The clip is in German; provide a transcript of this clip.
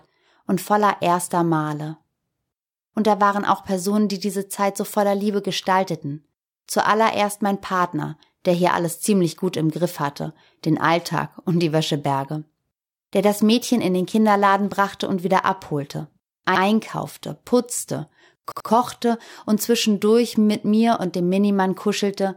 und voller erster Male. Und da waren auch Personen, die diese Zeit so voller Liebe gestalteten. Zuallererst mein Partner, der hier alles ziemlich gut im Griff hatte, den Alltag und die Wäscheberge. Der das Mädchen in den Kinderladen brachte und wieder abholte, einkaufte, putzte, kochte und zwischendurch mit mir und dem Minimann kuschelte